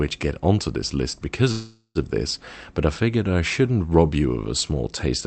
Switch get onto this list because of this, but I figured I shouldn't rob you of a small taste